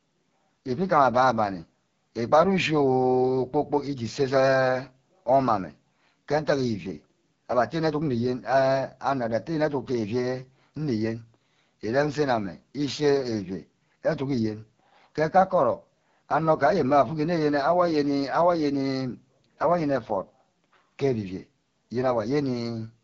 iuu ke abani abani igbad ushi oh kpor-kpork uju usay ke omor amme ke ntack evi-vai abe atte aduck nniyen. abbe asotte educk ke evi-vai nnuyen irem sen ame ishi ke evi-vai educk iyene ke ka-ke orock. anor gaje auuck nne yene awor ayene. awor ayeni mme